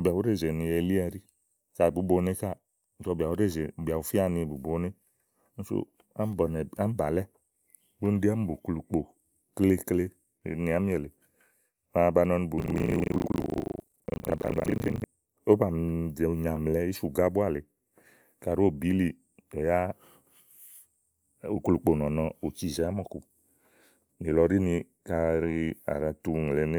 bìà bú ɖezè ni elí ɛɖí. kaɖi bùú boné káà kɔ bìà bu fía ni bùú boné úni súù ámì bɔ̀nɛ̀bi, ámì bàlɛ buni ɖí ámi buklukpò klekle èni àámi èle màa banɔ ni bù ni uklu kpó ɔmi tà bàni kínìì. ówó bà mi zòo nyaàmle ísùgá búá lèe. kàɖi ówó bìliì tè yá uklukpò nɔ̀nɔ ù ci zeè ámɔ̀ku. nìlɔ ɖí ni kaɖi à tu uŋle ni